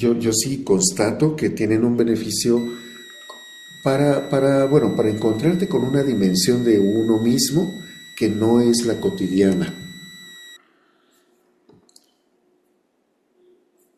yo, yo sí constato que tienen un beneficio para, para, bueno, para encontrarte con una dimensión de uno mismo que no es la cotidiana.